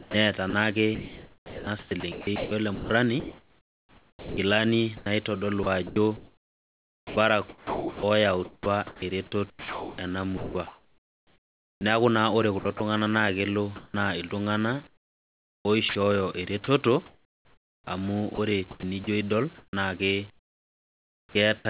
Neata naa ake ena selenkei wele murani inkilani naitodolu ajo ilparakuo oyautwa iretoto ena murua. Neaku naa ore kulo tung'ana naa kelo naa iltung'ana oishooyo eretoto amu ore tinijo idol naa keatai